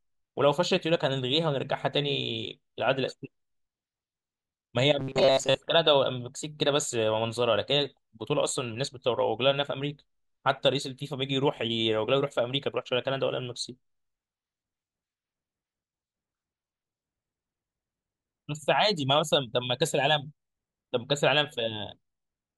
ولو فشلت يقول لك هنلغيها ونرجعها تاني للعادة الأساسية ما هي أمريكا هي الأساس كندا والمكسيك كده بس منظرة لكن البطولة أصلا الناس بتروج لها إنها في أمريكا حتى رئيس الفيفا بيجي يروح يروج لها يروح في أمريكا ما بيروحش ولا كندا ولا المكسيك بس عادي ما مثلا لما كأس العالم لما كأس العالم في